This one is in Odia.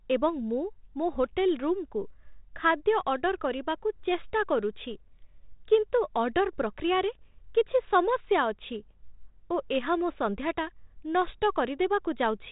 ଏବଂ ମୁଁ ମୋ ହୋଟେଲ୍ ରୁମକୁ ଖାଦ୍ୟ ଅର୍ଡର କରିବାକୁ ଚେଷ୍ଟା କରୁଛି, କିନ୍ତୁ ଅର୍ଡର ପ୍ରକ୍ରିୟାରେ କିଛି ସମସ୍ୟା ଅଛି, ଓ ଏହା ମୋ ସନ୍ଧ୍ୟାଟା ନଷ୍ଟ କରିଦେବାକୁ ଯାଉଛି